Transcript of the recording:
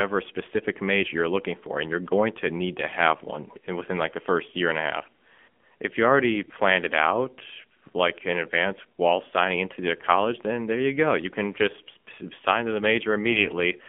whatever specific major you're looking for, and you're going to need to have one within like the first year and a half. If you already planned it out, like in advance while signing into the college, then there you go. You can just sign to the major immediately,